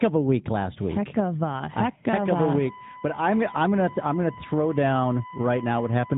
of a week last week. Heck of a heck, a heck of, a. a week. But I'm gonna I'm gonna th- I'm gonna throw down right now what happened